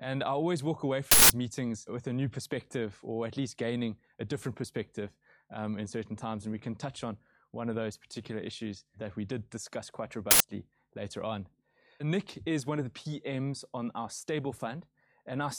and I always walk away from these meetings with a new perspective, or at least gaining a different perspective um, in certain times. And we can touch on one of those particular issues that we did discuss quite robustly later on. Nick is one of the PMs on our stable fund. And our